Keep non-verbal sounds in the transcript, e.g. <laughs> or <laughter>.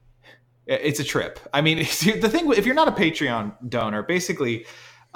it's a trip. I mean, <laughs> the thing if you're not a Patreon donor, basically,